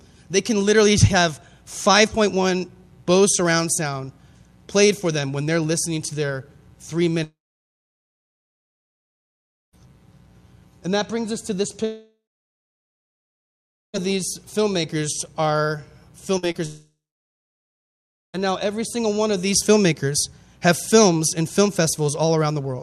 They can literally have 5.1 Bose surround sound played for them when they're listening to their three minute And that brings us to this picture of these filmmakers are filmmakers And now every single one of these filmmakers have films in film festivals all around the world.